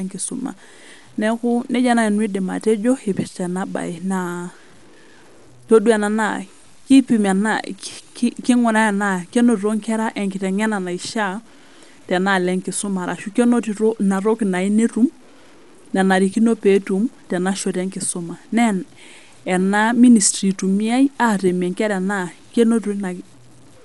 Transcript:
tenkisuma neeku nejia naaji aidim nanu atejo eipirta ena mbae naa etodua ena naa kipim enaa kinguraa enaa kenotito enkera enkiteng'ena naishaa tenaloo tenkisuma kenotito enatoki naifaa netum nanarikino petum tenashoto tenkisuma naa ena ministry eitumiai atemia enkera enaa kenotito tenkisuma